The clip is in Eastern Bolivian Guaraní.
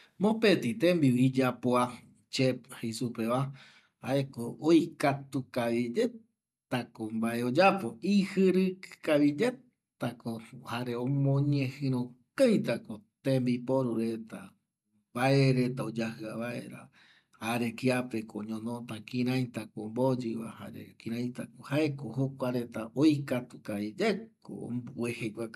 Mopeti tembiu iyapoa chep jei supeva jaeko oikatu kavi yaetako mbae oyapo ijƚrƚkƚ jare omoñejƚro kavitako tembiporu mbae reta oyajƚa vaera jare kiapekomoñonota kiraitako omboyƚva jare kirai jaeko jokua reta oikatukavi yaeko omboejegua